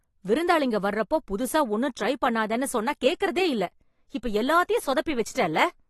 விருந்தாளிங்க வர்றப்போ புதுசா ஒண்ணும் ட்ரை பண்ணாதன்னு சொன்னா கேக்கறதே இல்ல... இப்ப எல்லாத்தயும் சொதப்பி வெச்சுட்டேல்ல.